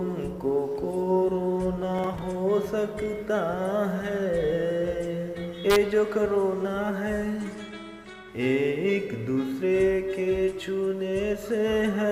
तुमको कोरोना हो सकता है ये जो करोना है एक दूसरे के छूने से है